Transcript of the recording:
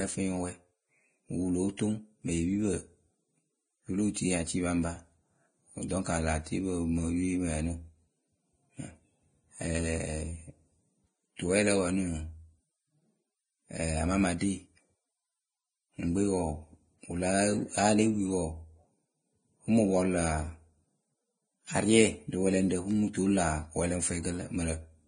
yǝ́ǝ fɨ yǝ ŋ wɛ. ŋ wǝ wǝ lóo toŋ mɨŋ epipǝ mɨŋ pɨlo otui ya cɩɩ baŋpa. Donc alaatiepǝ mɨ ǝyǝwe Tʊwɛɛ lǝ wǝ ǝnɨ amamaɖi, ŋwǝ ŋkpe wɔɔ a lée wii wɔɔ, ŋ mɨ pɔrʊ lǝ̈ ariɛ rǝ wɛlɛŋrǝ ŋ mɨ toolu lä wɛlɛŋfwɛɛkǝ lǝ mǝrǝ.